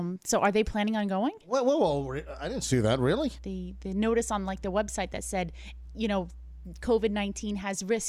so are they planning on going? Well, well, well I didn't see that really. The the notice on like the website that said, you know, COVID 19 has risks.